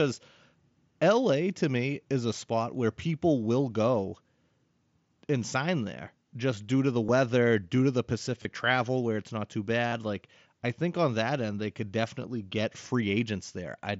because L.A. to me is a spot where people will go and sign there just due to the weather, due to the Pacific travel where it's not too bad. Like, I think on that end, they could definitely get free agents there. I